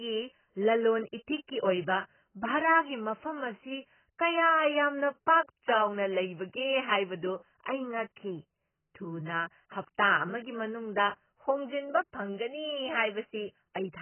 ꯂꯜꯂꯣꯟꯏꯇꯤꯛꯀꯤ ꯑꯣꯏꯕ ꯚꯥꯔꯥꯒꯤ ꯃꯐꯝ ꯑꯁꯤ ꯀꯌꯥ ꯌꯥꯝꯅ ꯄꯥꯛ ꯆꯥꯎꯅ ꯂꯩꯕꯒꯦ ꯍꯥꯏꯕꯗꯨ ꯑꯩ ꯉꯛꯈꯤ ꯫ ꯊꯨꯅ ꯍꯞꯇꯥ ꯑꯃꯒꯤ ꯃꯅꯨꯡꯗ ꯍꯣꯡꯖꯤꯟꯕ ꯐꯪꯒꯅꯤ ꯍꯥꯏꯕꯁꯤ ꯑꯩ